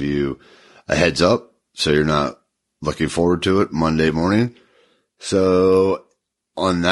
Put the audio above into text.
you a heads up. So you're not looking forward to it Monday morning. So, on